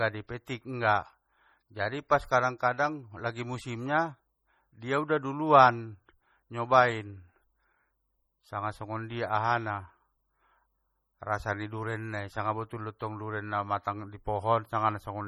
dipetik, ngga. Jadi paskadang kadang, lagi musimya dia udah duluan nyobain, sanga songondia ahana rasa niduren nai sanga botul do tong duren namatang i pohon, sanga na